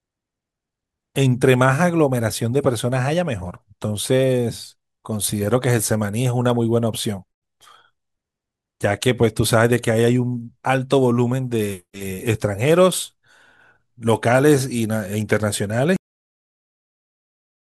Entre más aglomeración de personas haya, mejor. Entonces, considero que el semaní es una muy buena opción, ya que pues tú sabes de que ahí hay un alto volumen de eh, extranjeros, locales y na- e internacionales